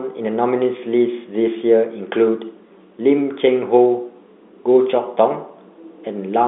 in the nominees' list this year include Lim Cheng Hoe Goh Chok Tong and